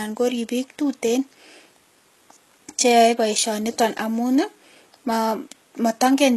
koribik tuten cheyae baishoniton amun matangen